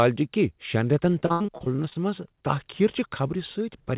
college کہ شیٚن ریتن تام کھلنس منز تاخیر چہ خبر سۭتۍ